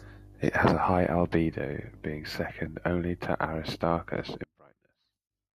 It has a high albedo, being second only to Aristarchus in brightness.